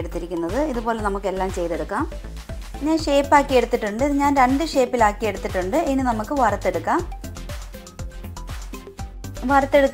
എടുത്തിരിക്കുന്നത് ഇതുപോലെ നമുക്കെല്ലാം ചെയ്തെടുക്കാം ഞാൻ ഷേപ്പാക്കി എടുത്തിട്ടുണ്ട് ഇത് ഞാൻ രണ്ട് ഷേപ്പിലാക്കി എടുത്തിട്ടുണ്ട് ഇനി നമുക്ക് വറുത്തെടുക്കാം